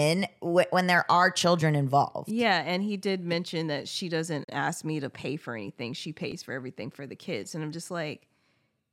in w- when there are children involved. Yeah, and he did mention that she doesn't ask me to pay for anything; she pays for everything for the kids. And I'm just like,